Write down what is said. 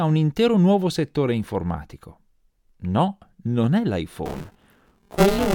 a un intero nuovo settore informatico. No, non è l'iPhone. Quello